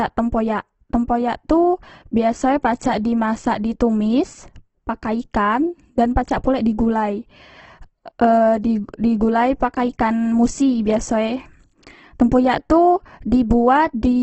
tempoyak tempoyak tu biaso e pacak di masak di tumis pakai ikan dan pacak pulek di gulai e di di gulai pakai ikan musi biaso e tempuyak tu dibuat